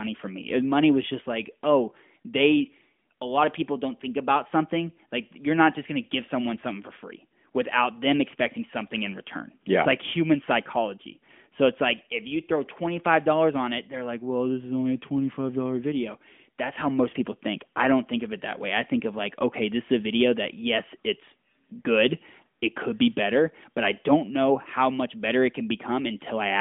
for me. Uh, money was just like, oh, they, a lot of people don't think about something. Like, you're not just going to give someone something for free without them expecting something in return. Yeah. It's like human psychology. So it's like if you throw $25 on it, they're like, well, this is only a $25 video. That's how most people think. I don't think of it that way. I think of like, okay, this is a video that, yes, it's good it could be better, but I don't know how much better it can become until I